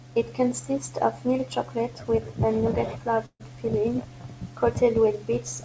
It consists of milk chocolate with a nougat-flavoured filling, coated with bits